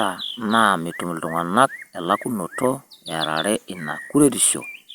naa metum iltungana elakunoto earare ina kuretisho